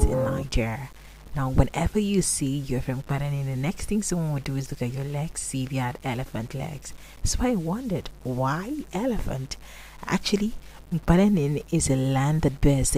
in Nigeria. Now, whenever you see you're from Kwarani, the next thing someone would do is look at your legs, see you had elephant legs. So I wondered, why elephant? Actually, Mkpat Enin is a land that bears the